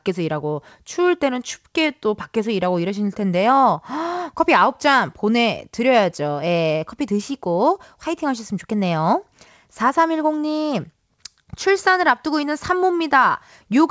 밖에서 일하고 추울 때는 춥게 또 밖에서 일하고 이러실 텐데요. 커피 9잔 보내 드려야죠. 예. 커피 드시고 화이팅 하셨으면 좋겠네요. 4310님 출산을 앞두고 있는 산모입니다. 육아